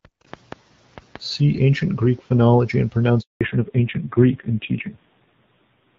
See Ancient Greek phonology and Pronunciation of Ancient Greek in teaching.